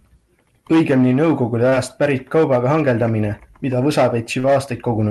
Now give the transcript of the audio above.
Õigemini nõukogude ajast pärit kaubaga hangeldamine, mida Võsa-Pets juba aastaid kogunud